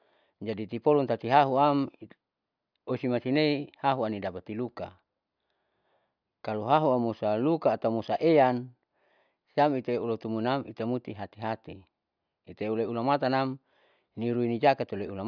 jadi tipolun tati hahuam osimaisinei hahu nidapati luka kalo hahu amosa luka atau musaean siam itelotumunam itemusti hati hati iteu ulamatanam nirui nijaga tahu